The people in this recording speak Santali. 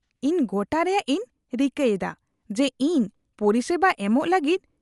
ᱤᱧ ᱜᱚᱴᱟ ᱨᱮᱭᱟᱜ ᱤᱧ ᱨᱤᱠᱟᱹ ᱮᱫᱟ ᱡᱮ ᱤᱧ ᱯᱚᱨᱤᱥᱮᱵᱟ ᱮᱢᱚᱜ ᱞᱟᱹᱜᱤᱫ